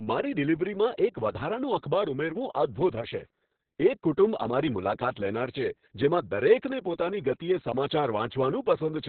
મારી ડિલિવરીમાં એક વધારાનું અખબાર ઉમેરવું અદ્ભુત હશે! એક કુટુંબ અમારી મુલાકાત લેનાર છે, જેમાં દરેકને પોતાની ગતિએ સમાચાર વાંચવાનું પસંદ